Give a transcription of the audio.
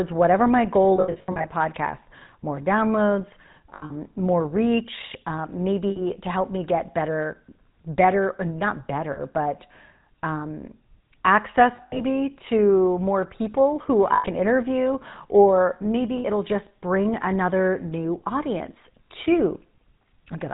whatever my goal is for my podcast more downloads, um, more reach, uh, maybe to help me get better, better, not better, but um, access maybe to more people who I can interview, or maybe it'll just bring another new audience to I'm gonna